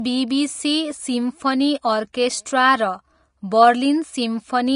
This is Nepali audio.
बीबीसी सिम्फनी अर्केस्ट्रा र बर्लिन सिम्फनी